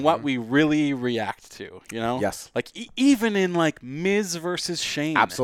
what mm-hmm. we really react to, you know? Yes. Like e- even in like Miz versus Shane.